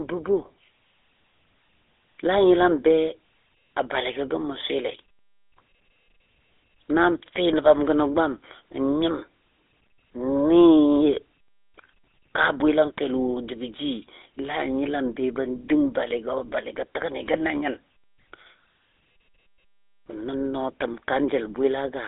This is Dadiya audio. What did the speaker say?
bəbbou lan yəlam be a balɨgɔ gəm mʊ swɨlei. Nan fɨ nəbam gənɔ gwam n nyim mi kaa bwɨlangkel wo jəbɔ ji, lan yəlam be ba dəng balɨgɔ, balɨgɔ təgən gəna nyin? Gə nə nɔɔtəm kanjəl bwɨla ka?